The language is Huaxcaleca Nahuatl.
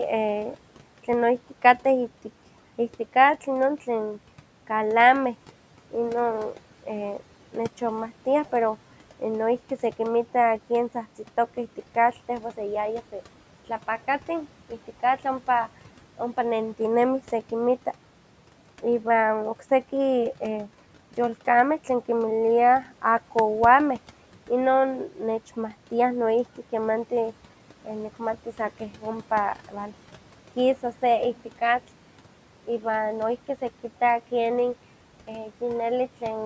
e- tlen noihki kateh ihtik- ihtik atl inon tlen kalameh, inon e- nechonmawtia, pero noihki sekinmita ken tzahtzitokeh ihtik atl, tehwan oseyaya se tlapakatin, ihtik atl ompa ompa nentinemih, sekinmita, iwan okseki e- yolkameh tlen kinmiliah akowameh, inon nechmawtiah noihki kemanti nikmati sa keh ompa walkisas se ihtik atl, iwan noihki sekita kenin yineli tlen